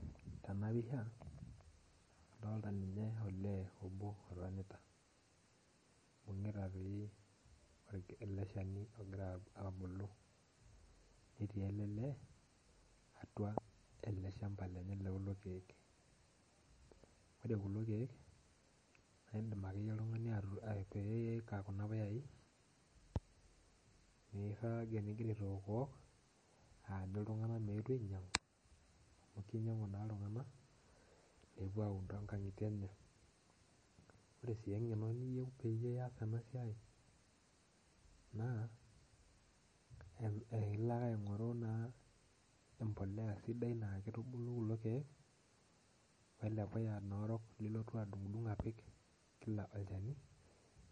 tenapisha adolta nye olee obo otonta oibungita eleshani ogira abulu netii elelee atua olchamba lelelo kiek ore kulo kiek na indim ake oltungani atipika kuna puyai nirabgir ningira aaitok aanyu ltunganak meetu ainyangu amu kinyangu ltunganak nepuo aun tonkaingitie enye ore si engeno niyieu pias enasia na eilo ake aingoru empolea na kitubulunye kulo kiek we mpolea sidai nilotu adungdung apik kila olchani